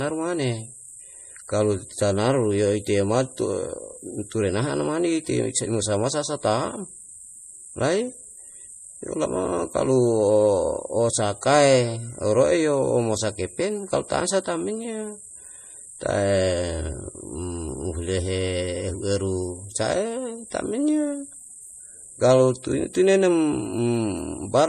nanaru mane. Kalu itanaru yo iteyamatu umtulaha ana mane ite yo samoimasa sa tam, lai? Yolama kalu osakae, oro'e yo omosa kepen kalu tamsa tam men yo. Tae um muhlehe ehueru sa'e? Tam men yo, kalu tui tunenem um barang